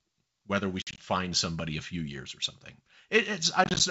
whether we should find somebody a few years or something. It, it's I just I'm